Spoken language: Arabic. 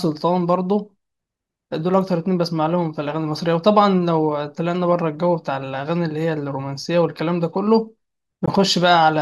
سلطان برضو دول أكتر اتنين بسمع لهم في الأغاني المصرية وطبعا لو طلعنا بره الجو بتاع الأغاني اللي هي الرومانسية والكلام ده كله بنخش بقى على